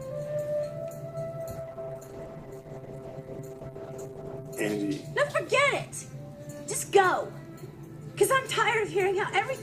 Angie. No, forget it. Just go. Because I'm tired of hearing how everything